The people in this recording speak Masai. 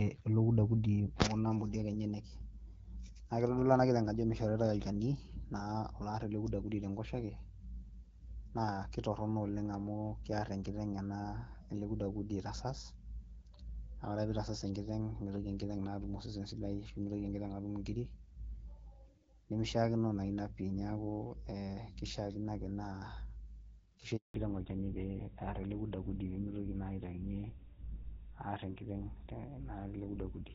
ilo kudakudi, okuna modiok enyenyek, naa kitodolu ena kiteng ajo mishoritae olchani naa loor els kudakudi tenkoshoke naa kitorono oleng amu kear enkiteng' ena ele kudakudi aitasas. naa ore ake pee itaasas enkiteng', mitoki enkiteng' naa aas entoki sidai, mitoki enkiteng' atum nkirik, nemishaakino naa Ina pii, neeku kishaakino, ake naa kishori enkiteng' olchani pee, eer ele kudakudi pee mitoki naa aitayunye aar enkiteng' naa ele kudakudi.